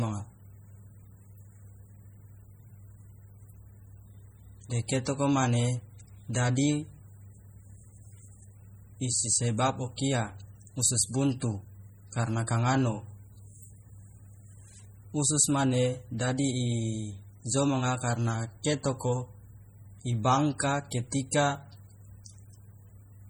de ketoko mane dadi isi sebab okia usus buntu karna kangano usus mane dadi i jomanga karna ketoko ibangka ketika